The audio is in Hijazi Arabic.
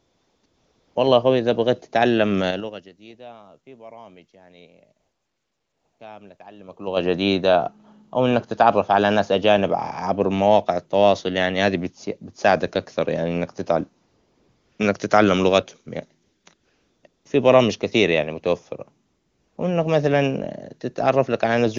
والله أخوى إذا بغيت تتعلم لغة جديدة فى برامج يعنى كاملة تعلمك لغة جديدة ، أوإنك تتعرف على ناس أجانب عبرمواقع التواصل يعنى هذى بتس - بتساعدك اكثر يعنى إنك تتعلم ،إنك تتعلم لغاتهم يعنى فى برامج كثير يعنى متوفرة ، وإنك مثلا تتعرفلك على ناس